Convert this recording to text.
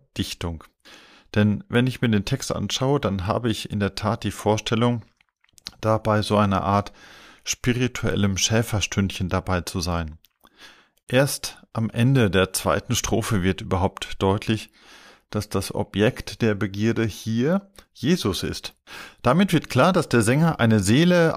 Schäferdichtung. Denn wenn ich mir den Text anschaue, dann habe ich in der Tat die Vorstellung, dabei so eine Art spirituellem Schäferstündchen dabei zu sein. Erst am Ende der zweiten Strophe wird überhaupt deutlich, dass das Objekt der Begierde hier Jesus ist. Damit wird klar, dass der Sänger eine Seele